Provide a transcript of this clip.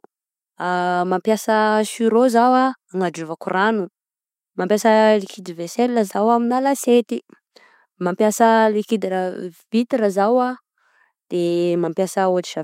mampiasa sur'eau zaho anadiovako rano, mampiasa liquide vaisselle zaho amina lasiety, mampiasa liquide lav- vitre zaho, de mampiasa eaux de